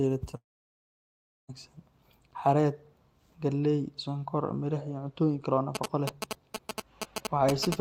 dheellitiran wanaagsan, xareed, galley, sonkor, milix iyo cuntooyin kale oo nafaqo leh, waxa ay si fiican